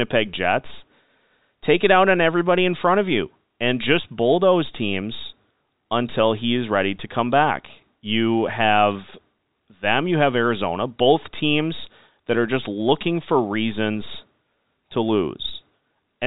Winnipeg Jets. Take it out on everybody in front of you and just bulldoze teams until he is ready to come back. You have them, you have Arizona, both teams that are just looking for reasons to lose.